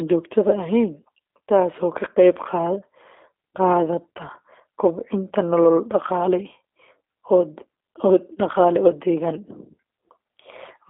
joogtada ahayn, taasoo ka qeyb qaadata kobcinta nolol dhaqaale oo deggan;